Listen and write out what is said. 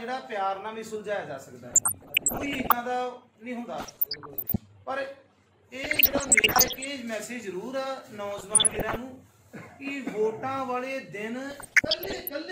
ਜਿਹੜਾ ਪਿਆਰ ਨਾਲ ਵੀ ਸੁਲਝਾਇਆ ਜਾ ਸਕਦਾ ਹੈ ਕੋਈ ਇਦਾਂ ਦਾ ਨਹੀਂ ਹੁੰਦਾ ਪਰ ਇਹ ਜਿਹੜਾ ਮੇਰਾ ਇੱਕ ਇਹ ਮੈਸੇਜ ਜ਼ਰੂਰ ਆ ਨੌਜਵਾਨ ਵੀਰਾਂ ਨੂੰ ਕਿ ਵੋਟਾਂ ਵਾਲੇ ਦਿਨ ਕੱਲੇ ਕੱਲੇ